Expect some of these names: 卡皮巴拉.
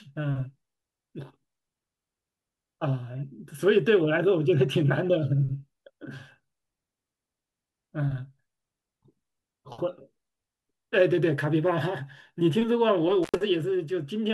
嗯啊，所以对我来说，我觉得挺难的。嗯，或哎对对，卡皮巴拉，你听说过？我也是就今